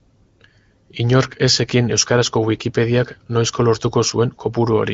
Inork ez zekien euskarazko Wikipediak noizko lortuko zuen kopuru hori.